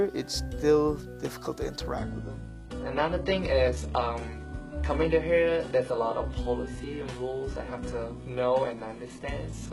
it's still difficult to interact with them. Another thing is um, coming to here, there's a lot of policy and rules I have to know and understand.